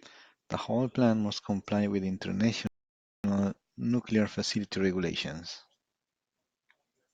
The whole plant must comply with international nuclear facility regulations.